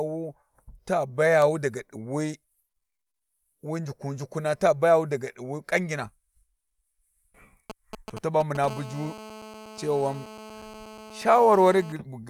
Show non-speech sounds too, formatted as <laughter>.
ta baya wi daga ɗi wi njuku njukuna ta baya wi daga ɗi wi kangina. <noise> To taba muna buju cewan, shawarwarin bu muna bu